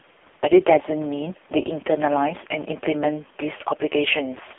but it doesn't mean they internalise and implement these obligations